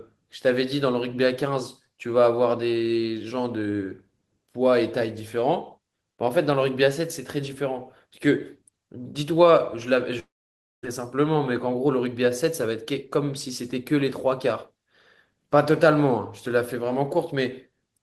je t'avais dit, dans le rugby à 15 tu vas avoir des gens de poids et taille différents. Bah, en fait, dans le rugby à 7 c'est très différent. Parce que, dis-toi, je, la- je très simplement, mais qu'en gros, le rugby à 7 ça va être que- comme si c'était que les trois quarts. Pas totalement, hein, je te la fais vraiment courte, mais